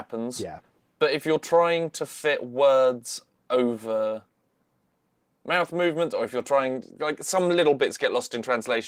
happens. Yeah. But if you're trying to fit words over mouth movement or if you're trying like some little bits get lost in translation